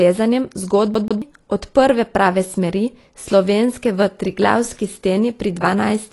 plezanjem, zgodbami, od prve prave smeri, Slovenske v Triglavski steni pri dvanajstih